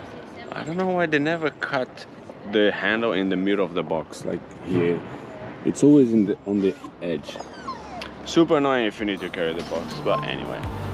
I don't know why they never cut the handle in the middle of the box like here it's always in the on the edge super annoying if you need to carry the box but anyway